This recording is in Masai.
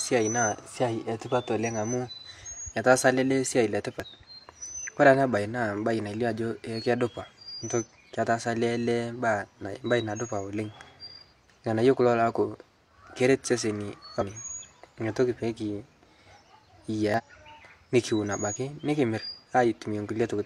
siai naa siai etipat oleng amuu etaasa alee lee siai letipat kore anaa bai naa mbai nailio ajoo eeh kedupaa ntokii. ketaasa alee lee mbaainadupaa oleng. lghanayoo kuloo laaku keret sesenii inia tokii pikiyah nikiwun abakii nikimir atumie nkulie tokitin